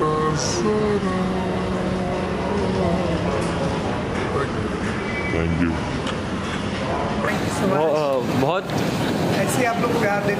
thank you so बहुत ऐसे आप लोग प्यार देते